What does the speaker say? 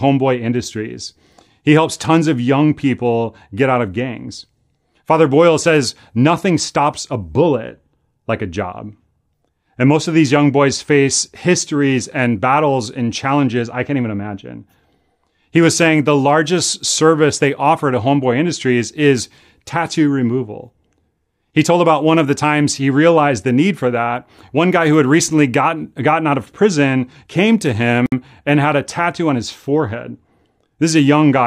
Homeboy Industries. He helps tons of young people get out of gangs. Father Boyle says nothing stops a bullet like a job. And most of these young boys face histories and battles and challenges I can't even imagine. He was saying the largest service they offer to Homeboy Industries is tattoo removal. He told about one of the times he realized the need for that. One guy who had recently gotten, gotten out of prison came to him and had a tattoo on his forehead. This is a young guy